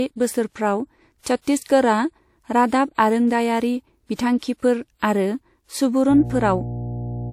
बोसोरफ्राव, छत्तीसगड़ा रादाब आरोंदायारि बिथांखिफोर आरो सुबुरुनफोराव